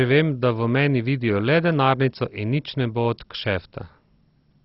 vem, da v meni vidijo le denarnico in nič ne bo od kšefta.